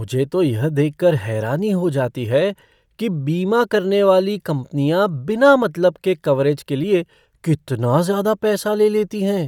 मुझे तो यह देखकर हैरानी हो जाती है कि बीमा करने वाली कंपनियाँ बिना मतलब के कवरेज के लिए कितना ज़्यादा पैसा ले लेती हैं।